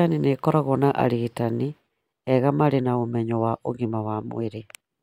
nĩ ĩkoragwo na arigitani eeha marĩ na ũmenyo wa ũgima wa mwĩrĩ.